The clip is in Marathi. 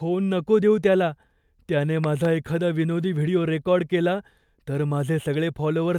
फोन नको देऊ त्याला. त्याने माझा एखादा विनोदी व्हिडिओ रेकॉर्ड केला, तर माझे सगळे फॉलोअर्स